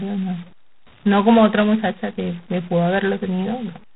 no. No como otra muchacha que me pudo haberlo tenido, no,